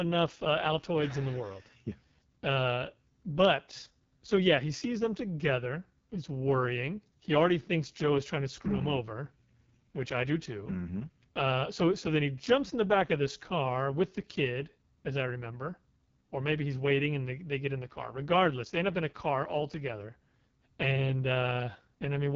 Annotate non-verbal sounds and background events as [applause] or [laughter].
enough uh, Altoids in the world. [laughs] yeah. Uh, but so yeah, he sees them together. It's worrying. He already thinks Joe is trying to screw mm-hmm. him over, which I do too. Mm-hmm. Uh, so so then he jumps in the back of this car with the kid, as I remember, or maybe he's waiting and they, they get in the car. Regardless, they end up in a car all together, and uh, and I mean,